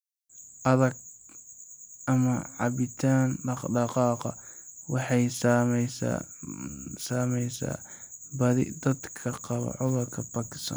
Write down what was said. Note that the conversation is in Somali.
Adag, ama caabbinta dhaqdhaqaaqa, waxay saamaysaa badi dadka qaba cudurka Parkinson.